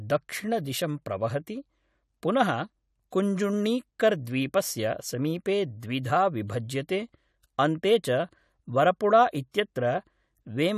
दक्षिणदिशं प्रवहति, पुनः कुञ्जुण्णीक्करद्वीपस्य समीपे द्विधा विभज्यते, अन्ते च वरपुळा इत्यत्र